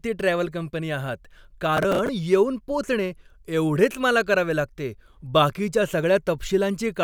Travel company आहात कारण येऊन पोचणे एवढेच मला करावे लागते. बाकीच्या सगळ्या तपशिलांची